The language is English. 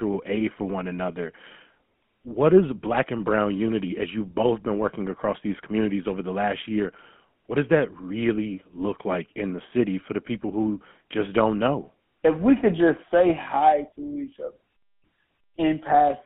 aid for one another. What is black and brown unity as you've both been working across these communities over the last year? What does that really look like in the city for the people who just don't know? If we could just say hi to each other, in passing.